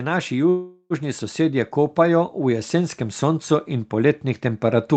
naši južni sosedje kopajo v jesenskem soncu in poletnih temperaturah.